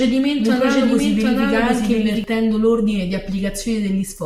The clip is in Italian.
Un procedimento analogo si verifica anche invertendo l'ordine di applicazione degli